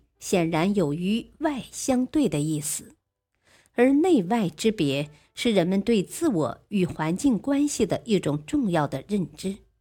”显然有与外相对的意思，而内外之别是人们对自我与环境关系的一种重要的认知。